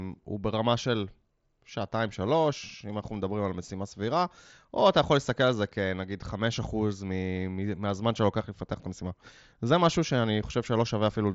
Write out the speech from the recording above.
הוא ברמה של שעתיים-שלוש, אם אנחנו מדברים על משימה סבירה, או אתה יכול להסתכל על זה כנגיד 5% מ- מהזמן שלוקח לפתח את המשימה. זה משהו שאני חושב שלא שווה אפילו